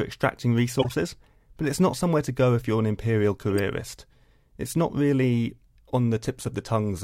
are extracting resources but it's not somewhere to go if you're an imperial careerist. It's not really on the tips of the tongues